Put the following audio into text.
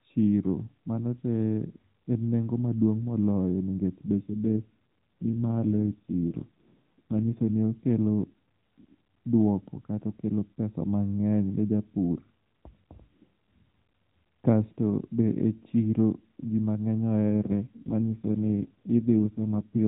chiro. Mano to enengo maduong' moloyo ningech beche be ni malo echiro. Manyiso ni okelo duoko kata okelo pesa mang'eny ne japur. Kasto be echiro ji mang'eny ohere manyisoni idhi use mapiyo